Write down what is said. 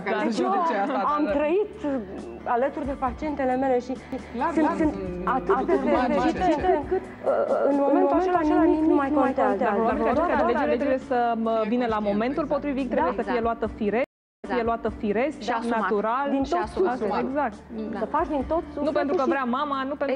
care deci să ce asta. Am dar... trăit uh, alături de pacientele mele și Clar, sunt, sunt mm, atât de fericite magice. încât Uh, în momentul acela nimic nu mai contează. Dar probabil că această Doar... alegere trebuie să vină la momentul exact. potrivit, trebuie da, să exact. fie da. luată firesc, și asumat. natural. Din tot asumat. Exact. Da. Să faci din tot Nu pentru că vrea mama, nu pentru